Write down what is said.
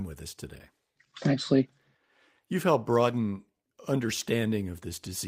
with us today. Thanks, Lee. You've helped broaden understanding of this